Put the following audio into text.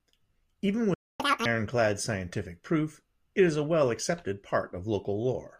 Even without ironclad scientific proof, it is a well-accepted part of local lore.